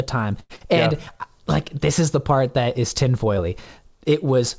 time. And yeah. like this is the part that is tinfoily. It was